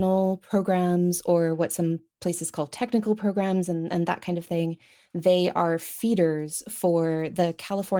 programs or what some places call technical programs and, and that kind of thing. They are feeders for the California